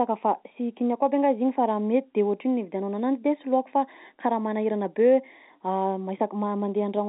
fa sy kinihako aby nga izy igny fa raha mety de hoatrino nividiagnanao ananjy de soloako fa karaha manahirana be ma- isaka mandeha an-dragno